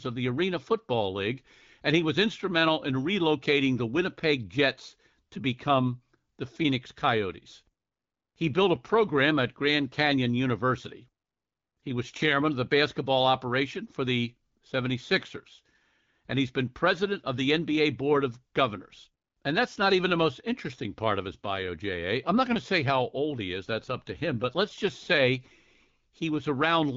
of the Arena Football League, and he was instrumental in relocating the Winnipeg Jets to become the Phoenix Coyotes. He built a program at Grand Canyon University. He was chairman of the basketball operation for the 76ers, and he's been president of the NBA Board of Governors. And that's not even the most interesting part of his bio, J.A. I'm not going to say how old he is, that's up to him, but let's just say he was around